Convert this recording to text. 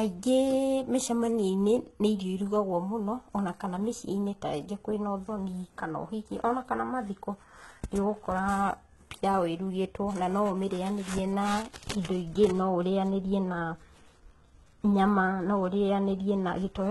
kaingĩ mĩcemanio-inĩ nĩ irio irugagwo mũno, ona kana mĩciĩ-inĩ tarĩngĩ kwĩna ũthoni, kana ũhiki ona kana mathiko, nĩ ũgũkora pilau ĩrugĩtwo na no ũmĩrĩanĩrie na indo ingĩ, no ũrĩanĩrie na nyama, no ũrĩanĩrie na gĩtoero